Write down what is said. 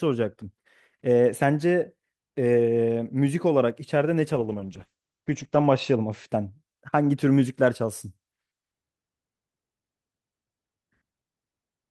soracaktım. Ee, sence ee, müzik olarak içeride ne çalalım önce? Küçükten başlayalım hafiften. Hangi tür müzikler çalsın?